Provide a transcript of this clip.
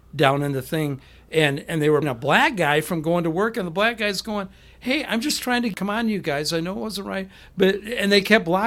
down in the thing. And, and they were a black guy from going to work, and the black guy's going, Hey, I'm just trying to Come on, you guys. I know it wasn't right. But, and they kept